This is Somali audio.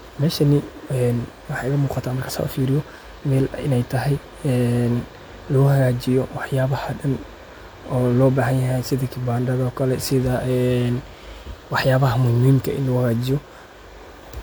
Meshani ee waxay imugata markan sas ufiriyo mel inay tahay een laguhagajiyo waxyabaha daan oo lobahanyaxay sidha kibanda oo kale sidha waxyabaha muxiimka ah ini laguhagajiyo.